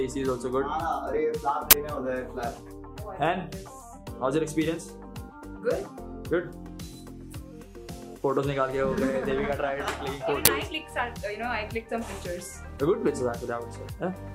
AC is also good. हाँ, अरे flat लेने होता है flat. And how's your experience? Good. Good. Photos निकाल के हो गए Devika tried click photos I click you know I click some pictures good pictures out without sir